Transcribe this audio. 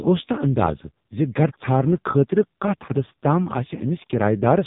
اوس نہٕ اندازٕ ز گر ژھارنہٕ خٲطرٕ کتھ حدس تام آسہ امس کرایہ دارس